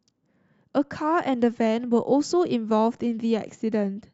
a car and a van were also involved in the accident